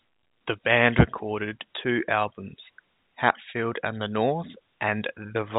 The band recorded two albums, "Hatfield and the North" and "The